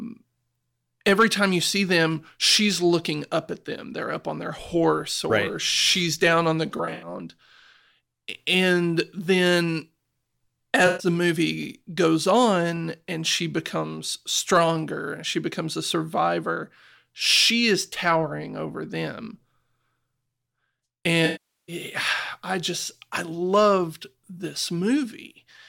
every time you see them, she's looking up at them. They're up on their horse or right. she's down on the ground. And then as the movie goes on and she becomes stronger and she becomes a survivor, she is towering over them. And it, I just, I loved this movie.